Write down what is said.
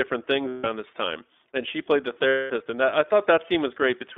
different things around this time and she played the therapist. And that, I thought that scene was great